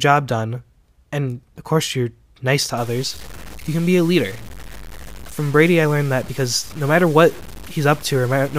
job done. And of course, you're nice to others. You can be a leader. From Brady, I learned that because no matter what he's up to, or no